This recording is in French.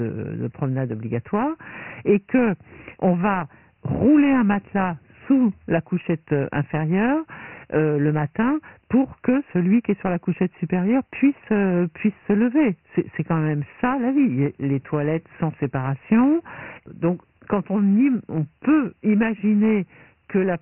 de promenade obligatoire, et que on va rouler un matelas sous la couchette euh, inférieure euh, le matin pour que celui qui est sur la couchette supérieure puisse, euh, puisse se lever. C'est quand même ça la vie. Les toilettes sans séparation. Donc quand on, on peut imaginer que la